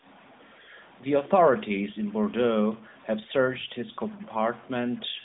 The authorities in Bordeaux have searched his compartment